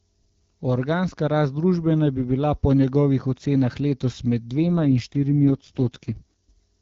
Organska rast družbe naj bi bila po njegovih ocenah letos med dvema in štirimi odstotki.